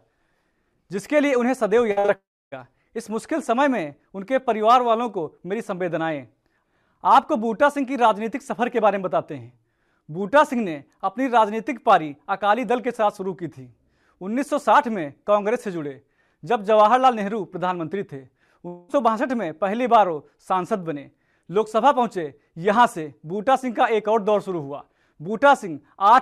जिसके लिए उन्हें सदैव याद रखा जाएगा इस मुश्किल समय में उनके परिवार वालों को मेरी संवेदनाएं आपको बूटा सिंह की राजनीतिक सफ़र के बारे में बताते हैं बूटा सिंह ने अपनी राजनीतिक पारी अकाली दल के साथ शुरू की थी 1960 में कांग्रेस से जुड़े जब जवाहरलाल नेहरू प्रधानमंत्री थे में पहली बार वो सांसद बने लोकसभा पहुंचे यहाँ से बूटा सिंह का एक और दौर शुरू हुआ बूटा सिंह आठ